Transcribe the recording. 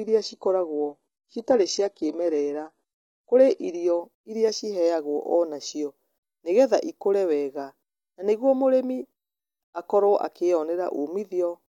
irĩa cikoragwo citarĩ cia kĩmerera, kũrĩ irio irĩa ciheagwo ona cio, nĩgetha ikũre wega. Na nĩguo mũrĩmi akorwo akĩyonera ũmithio